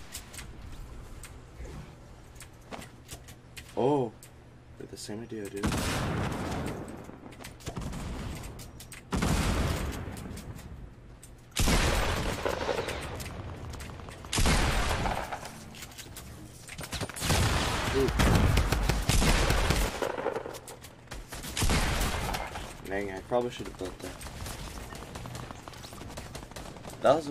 the same idea, dude. Dang, I probably should have built that. That was a